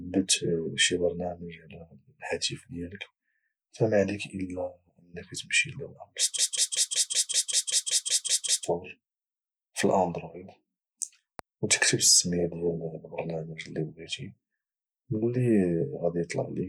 شي برنامج على الهاتف ديالك فما عليك الا انك تمشي للاب ستور ستور في الاندرويد و تكتب السميه ديال البرنامج اللي بغيتي وملي غادي يطلع لك